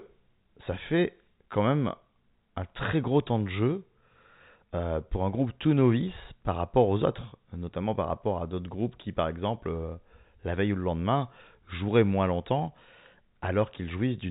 ça fait quand même un très gros temps de jeu euh, pour un groupe tout novice par rapport aux autres, notamment par rapport à d'autres groupes qui, par exemple, euh, la veille ou le lendemain, joueraient moins longtemps alors qu'ils jouissent d'une